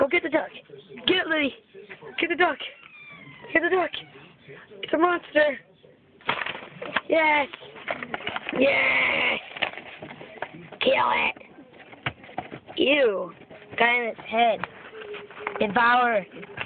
Go get the duck. Get it, Liddy. Get the duck. Get the duck. It's a monster. Yes. Yes. Kill it. Ew. Guy in its head. Devour.